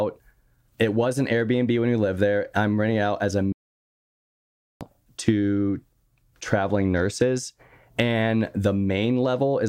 It was an Airbnb when we lived there. I'm renting out as a to traveling nurses. And the main level is